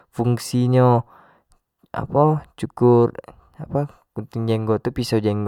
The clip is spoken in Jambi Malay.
fugsi nyo apo cukur apo gunting jenggot tu piso jenggot